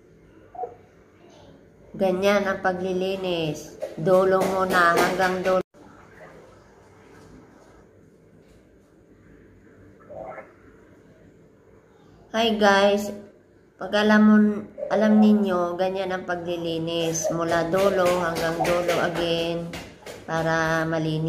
Ganyan ang paglilinis. mo na hanggang dulo. Hi guys, pag alam, mo, alam ninyo, ganyan ang paglilinis. Mula dulo hanggang dulo again para malinis